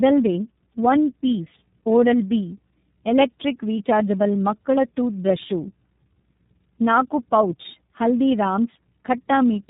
ಅದಲ್ದೇ, ಒಂದು piece Oral B electric rechargeable ಮಕ್ಕಳ toothbrush , ನಾಲ್ಕು ಪೌಚ್ ಹಲ್ದೀರಾಮ್ಸ್ ಖಟ್ಟಾ ಮೀಠಾ